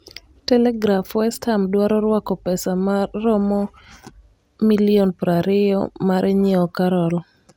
(Telegraf) West Ham dwaro rwako pesa ma romo £20 milion 20 mar nyiewo Carroll.